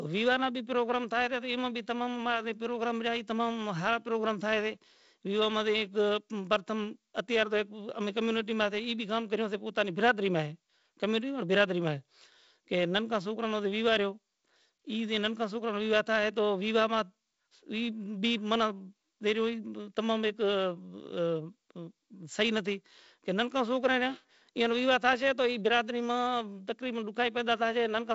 ویجا نا بھی پروگرام تھائے سے اینا بھی تمم امارا جی پروگرام رہیا ھی تمام ھارا پروگرام تھائے ھے۔ ایوں ما اک پرتھم اتیار تو اک کمیونٹی ما ای بھی کام کریو سے پوتا نی برادری ما ھے ، کمیونیٹی اور برادری ما ھے۔ کے منکا سوکرا نو لیوا رہیو۔ ای تے نم کا سوکرو نا ویواہ تھائے تو ویواہ ما ای بھی منا تمام اک صحیح نتھی۔ کہ نمکا سوکرا رہیا۔ ایوا ویواہ تھاشے تو برادری ما تقریباً لوگائی پیدا تھاشے نم کا